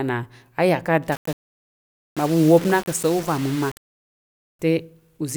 na aya ka̱ dak kət. Maɓu nwop na ka̱sawu va məma te uza̱